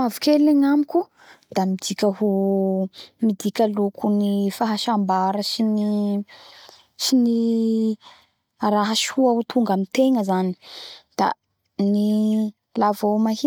mavokely agnamiko da midika ho midika loko ny fahasambara sy ny sy ny raha soa ho tonga amitegna zany da ny la vo mahita